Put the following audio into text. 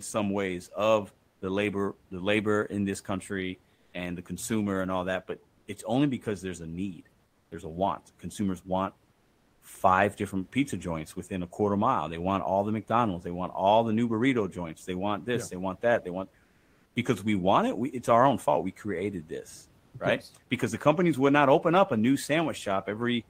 some ways of the labor the labor in this country and the consumer and all that but it's only because there's a need there's a want consumers want five different pizza joints within a quarter mile they want all the mcdonald's they want all the new burrito joints they want this yeah. they want that they want because we want it we, it's our own fault we created this right yes. because the companies would not open up a new sandwich shop every